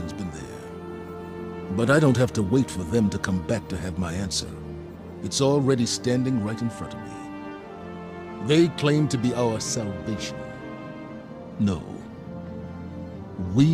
been there. But I don't have to wait for them to come back to have my answer. It's already standing right in front of me. They claim to be our salvation. No, we